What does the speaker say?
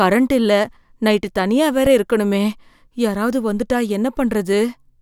Current இல்ல night தனியா வேற இருக்கணுமே? யாராவது வந்துட்டா என்ன பண்றது?